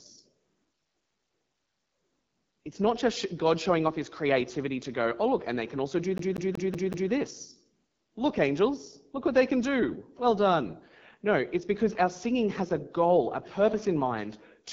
It's not just God showing off his creativity to go, oh, look, and they can also do this. Look, angels, look what they can do. Well done. No, it's because our singing has a goal, a purpose in mind